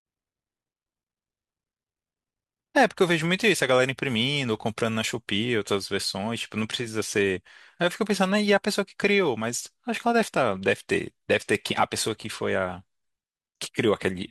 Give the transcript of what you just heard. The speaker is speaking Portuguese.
É, porque eu vejo muito isso, a galera imprimindo, ou comprando na Shopee, outras versões, tipo, não precisa ser. Aí eu fico pensando, né, e a pessoa que criou, mas acho que ela deve estar, deve ter, deve ter que- a pessoa que foi a, que criou aquele,